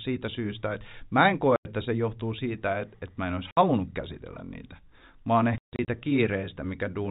siitä syystä, että mä en koe, että se johtuu siitä, että, että mä en olisi halunnut käsitellä niitä, vaan ehkä siitä kiireestä, mikä